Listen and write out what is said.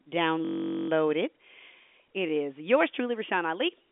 download it. It is yours truly, Rashan Ali,